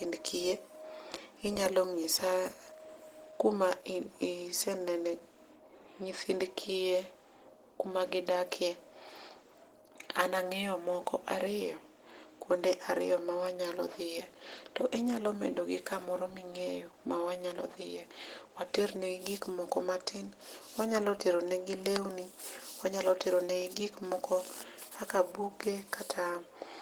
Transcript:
kiye. Inyalo nyisa kuma isenene nyithind kiye kuma gidakie. An ang'eyo moko ariyo. Kuonde ariyo ma wanyalo dhiyie. To inyalo medo gi kamoro ming'eyo ma wanyalo dhiyie. Water ne gi gik moko matin. Wanyalo tero negi lewni. Wanyalo teronegi gik moko kaka buge kata